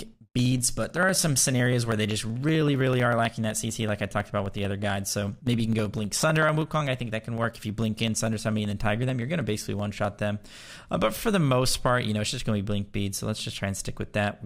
beads, but there are some scenarios where they just really, really are lacking that CC, like I talked about with the other guide. So maybe you can go Blink Sunder on Wukong. I think that can work. If you Blink in, Sunder somebody, and then Tiger them, you're going to basically one-shot them. Uh, but for the most part, you know, it's just going to be Blink beads. So let's just try and stick with that. We're